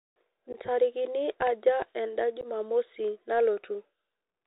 ntarikini aaja eda jumamosi nalotu